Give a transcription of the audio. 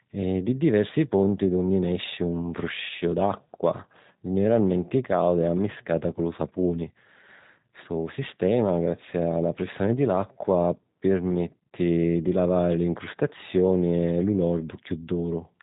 e di diversi punti d’unni nesci un frusciu d’acqua generalmenti càuda e ammiscata cu lu sapuni. Stu sistema, grazi a la pressioni di l’acqua, pirmetti di livari l’incrustazioni e lu lordu chiù duru.